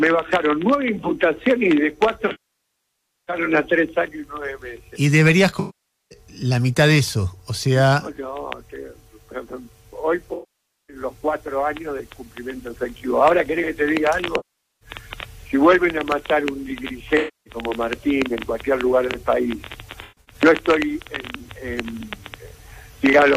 me bajaron nueve imputaciones y de cuatro bajaron a tres años y nueve meses. Y deberías la mitad de eso, o sea... No, no, hoy puedo los cuatro años del cumplimiento efectivo. Ahora, ¿querés que te diga algo? Si vuelven a matar un dirigente como Martín en cualquier lugar del país, yo estoy, en,